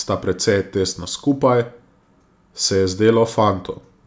sta precej tesno skupaj, se je zdelo fantu.